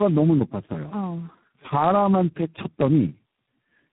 너무 높았어요. 어. 사람한테 쳤더니